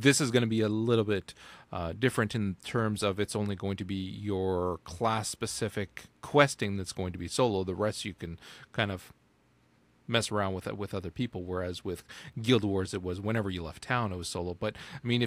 this is going to be a little bit uh, different in terms of it's only going to be your class specific questing that's going to be solo. The rest you can kind of mess around with with other people. Whereas with Guild Wars, it was whenever you left town, it was solo. But I mean,